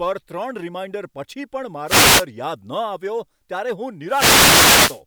પર ત્રણ રીમાઈન્ડર પછી પણ મારો ઓર્ડર યાદ ન આવ્યો ત્યારે હું નિરાશ થઈ ગયો હતો.